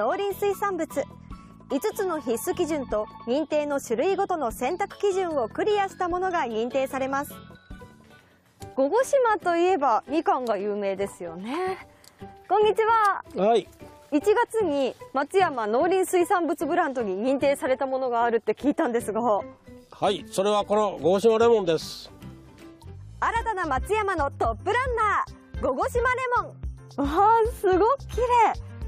農林水産物5つの必須基準と認定の種類ごとの選択基準をクリアしたものが認定されます午後島といえばみかんが有名ですよねこんにちははい1月に松山農林水産物ブランドに認定されたものがあるって聞いたんですがはいそれはこの五島レモンです新たな松山のトップランナー五島レモンわあすごく綺麗